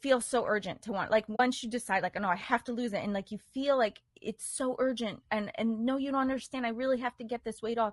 feels so urgent to want like once you decide like oh no i have to lose it and like you feel like it's so urgent and and no you don't understand i really have to get this weight off